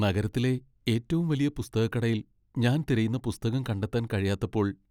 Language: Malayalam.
നഗരത്തിലെ ഏറ്റവും വലിയ പുസ്തകക്കടയിൽ ഞാൻ തിരയുന്ന പുസ്തകം കണ്ടെത്താൻ കഴിയാത്തപ്പോൾ